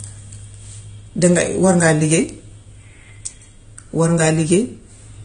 danga, war ngaa liggéey war ngaa liggéey